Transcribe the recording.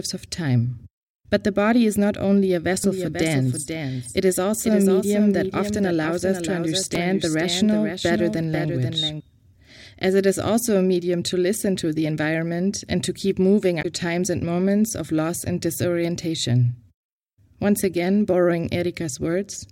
of time. But the body is not only a vessel for dance, it is also a medium that often allows us to understand the rational better than language. As it is also a medium to listen to the environment and to keep moving times and moments of loss and disorientation. Once again, borrowing Erika's words,